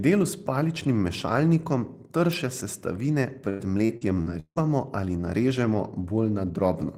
delu s paličnim mešalnikom trše sestavine pred mletjem naribamo ali narežemo bolj na drobno.